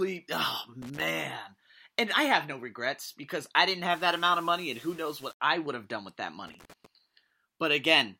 oh man and i have no regrets because i didn't have that amount of money and who knows what i would have done with that money but again